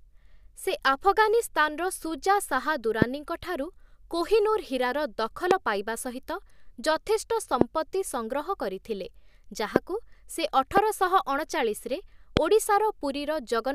ସେ ଆଫଗାନିସ୍ତାନର ଶୁଜା ଶାହା ଦୁରାନୀଙ୍କଠାରୁ କୋହ-ଇ-ନୂର ହୀରାର ଦଖଲ ପାଇବା ସହିତ ଯଥେଷ୍ଟ ସମ୍ପତ୍ତି ସଂଗ୍ରହ କରିଥିଲେ, ଯାହାକୁ ସେ ଅଠରଶହ ଅଣଚାଳିଶରେ ଓଡ଼ିଶାର ପୁରୀର